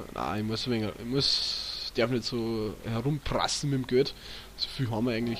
Nein, ich muss ein Ich muss... darf nicht so herumprassen mit dem Geld. So viel haben wir eigentlich